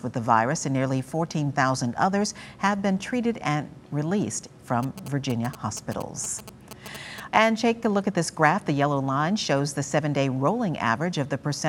with the virus, and nearly 14,000 others have been treated and released from Virginia hospitals. And take a look at this graph. The yellow line shows the seven day rolling average of the percentage